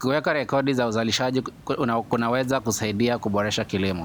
Kuweka rekodi za uzalishaji kunaweza kusaidia kuboresha kilimo.